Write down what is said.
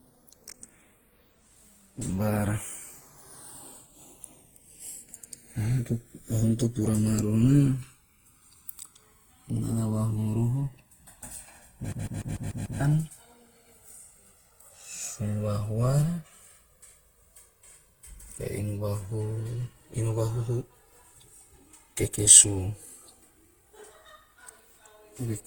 Baara, o hum to pura maa rohe naa, naa na vahuhu reho vaan, sunvahoara tea inu vahu inu vahuhu kekesu. Ei